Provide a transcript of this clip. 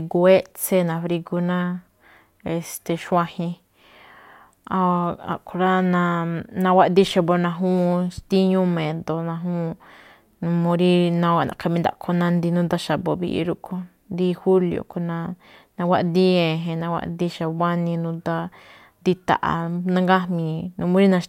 eꞌtsén, nafrigu este ná xuajen, a̱ꞌkhue̱n rá, naguaꞌdi̱í xa̱bo̱ najúwúún xtíñúú me̱do̱ najúwúúnꞌ. N uu rí na̱wa̱ꞌkha̱ mi̱ndaꞌkho nandi nuda xa̱bo̱ mbiꞌi rúꞌkhuo̱n, rí júlio̱, nawaꞌdi̱í e̱je̱n, nawaꞌdi̱í xa̱buanii, nuda ndita̱ꞌa̱ nangámii̱ n uu rí